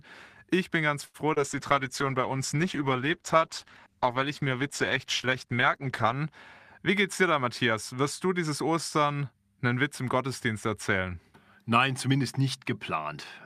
Ich bin ganz froh, dass die Tradition bei uns nicht überlebt hat, auch weil ich mir Witze echt schlecht merken kann. Wie geht's dir da, Matthias? Wirst du dieses Ostern einen Witz im Gottesdienst erzählen? Nein, zumindest nicht geplant.